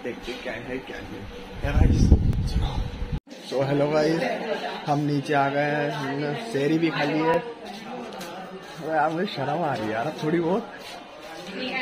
देखते क्या है क्या नहीं सो हेलो भाई हम नीचे आ गए हैं शेरी भी खा ली है अरे यार मुझे शर्म आ रही है यार थोड़ी बहुत